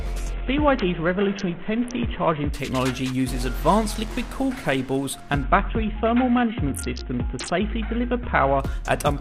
BYD's revolutionary 10C charging technology uses advanced liquid cooled cables and battery thermal management systems to safely deliver power at